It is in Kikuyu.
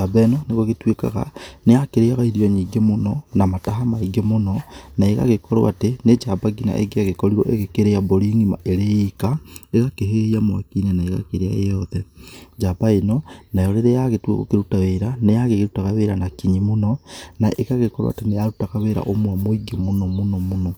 Njamba ĩno nĩ gũgĩtuĩkaga nĩyakĩrĩyaga irio nyingĩ mũno na mataha maingĩ mũno negagĩkorwo atĩ nĩ njamba nginya ĩngiagĩkorirwo ĩgĩkũria mbũri ngĩma irĩ ĩka, ĩgakĩhĩhia mwaki-inĩ na ĩgakĩrĩa ĩyothe. Njamba ino nayo rĩrĩa yagĩtua gũkĩruta wĩra nĩyakĩrutaga wĩra na kinyi mũno na ĩgagĩkorwo atĩ nĩyarutaga wĩra ũmwe mũingĩ mũno mũno.